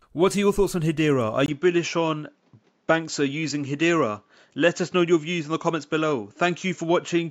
What are your thoughts on Hedera? Are you bullish on Banxa using Hedera? Let us know your views in the comments below. Thank you for watching